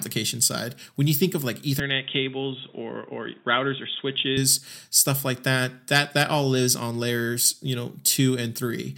application side. When you think of like Ethernet cables or or routers or switches, stuff like that, that that all lives on layers, you know, two and three.